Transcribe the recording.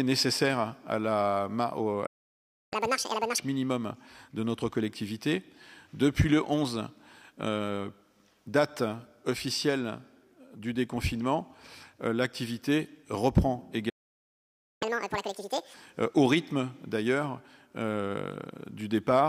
nécessaires à la, à la bonne marche et à la bonne marche minimum de notre collectivité. Depuis le 11, euh, date officielle du déconfinement, euh, l'activité reprend également euh, pour la collectivité, au rythme d'ailleurs du départ